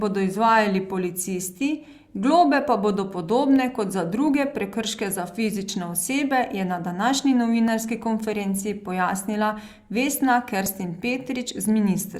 bodo izvajali policisti, globe pa bodo podobne kot za druge prekrške za fizične osebe, je na današnji novinarski konferenci pojasnila Vesna Kerstin Petrič z ministrstva.